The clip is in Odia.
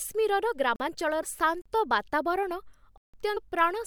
କାଶ୍ମୀରର ଗ୍ରାମାଞ୍ଚଳର ଶାନ୍ତ ବାତାବରଣ ଅତ୍ୟନ୍ତ